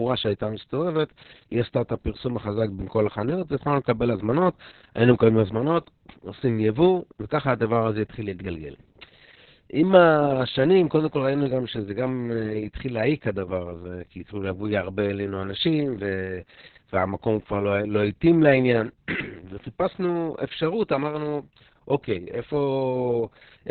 שהייתה מסתובבת, היא עשתה את הפרסום החזק בין כל החנויות, והתחלנו לקבל הזמנות, היינו מקבלים הזמנות, עושים יבוא, וככה הדבר הזה התחיל להתגלגל. עם השנים, קודם כל ראינו גם שזה גם אה, התחיל להעיק הדבר הזה, כי התחילו להגיע הרבה אלינו אנשים, ו... והמקום כבר לא, לא התאים לעניין, וחיפשנו אפשרות, אמרנו, אוקיי, איפה,